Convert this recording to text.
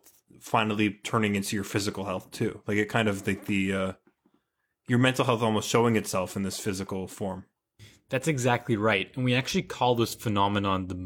finally turning into your physical health too. Like it kind of like the, the uh, your mental health almost showing itself in this physical form. That's exactly right. And we actually call this phenomenon the